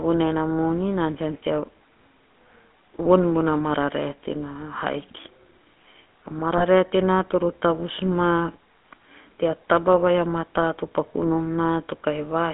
vonaen a moni na ante nana tea von bona mararae tenaa. ahaiki. A mararae tena toro tavus maa tea taba vai a mataa to paku nom naa to kahi va